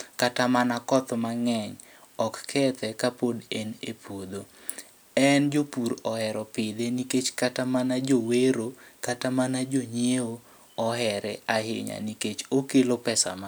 kata mana koth mang'eny ok kethe kapod en e puodho. En jopur ohero pidhe nikech kata mana jowero kata mana jonyiewo ohere ahinya nikech okelo pesa